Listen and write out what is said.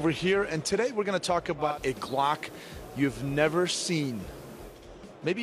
here, and today we're gonna talk about a Glock you've never seen maybe